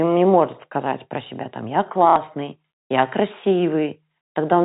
не может сказать про себя, там, я классный, я красивый, тогда он